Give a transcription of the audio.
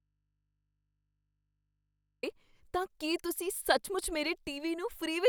ਤਾਂ ਕੀ ਤੁਸੀਂ ਸੱਚਮੁੱਚ ਮੇਰੇ ਟੀਵੀ ਨੂੰ ਫ੍ਰੀ